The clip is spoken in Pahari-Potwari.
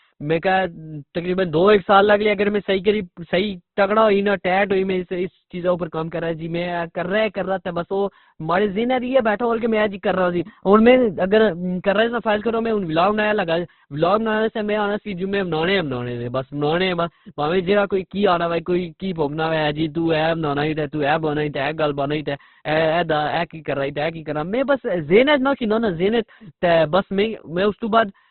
کہ دو اک سال لگ لہ کہ میں اگر سئی کری سئی تگڑا ہوئی نا ٹئٹ ہوئی اس چیزہ اپر کم کرہ جی کرہ ای کرہ تہ ماڑے ذہنہ اچ ایا بیٹھا ہو ل کہ کرنا ہوسی ہن میں اگر کرنا سا نا فرض کرو ہن میں ولاگ بنایا لگہ ولاگ بنانے واستہ میں آکھنا سی کہ میں بنانے ای بنانے سے پاویں جیڑا کوئی آکھنا کی پونکنا وہہ اجی تو اہہ بنانا اے اہہ بانا ایں تہ اہہ گل بانا ایں تہ اے دا اہہ کی کرا اہہ کی کرا میں بس ذہنہچ نا کنو نا زہنہچ بس استو بعد